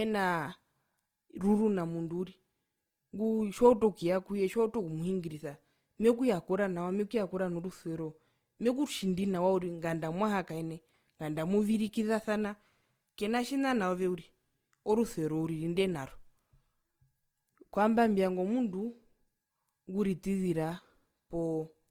nguhenaa ruru namundu uriri nguu tjiwautu okuya kuye poo tjiwautu okumuhingirisa mekuyakura nawa mekuyakura norusuvero mekutjindi nawa uriri nganda mwahakaene nganda amuvirikizasana kena tjina naove uriri orusuvero uriri ondenaro, kuamba mbivanga omundu nguritizira